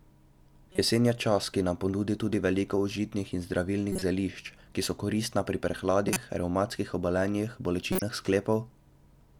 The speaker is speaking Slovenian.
Jesen je čas, ki nam ponudi tudi veliko užitnih in zdravilnih zelišč, ki so koristna pri prehladih, revmatskih obolenjih, bolečinah sklepov ...